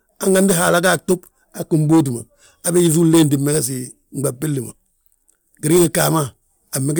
Han ganti haala gaa tub, aa ggim bóotima, hambe yíŧi uléenti mmegesi nɓab billi ma, giriŋ ghaa ma, anmegesgi